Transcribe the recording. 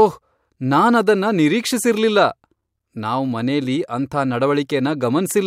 ಓಹ್, ನಾನದನ್ನ ನಿರೀಕ್ಷಿಸಿರ್ಲಿಲ್ಲ. ನಾವ್ ಮನೇಲಿ ಅಂಥ ನಡವಳಿಕೆನ ಗಮನ್ಸಿಲ್ಲ.